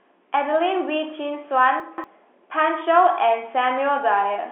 Adelene Wee Chin Suan Pan Shou and Samuel Dyer